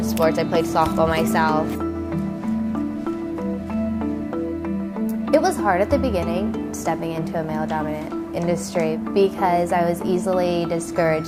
sports. I played softball myself. It was hard at the beginning stepping into a male dominant industry because I was easily discouraged